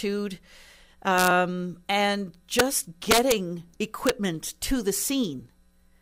um, and just getting equipment to the scene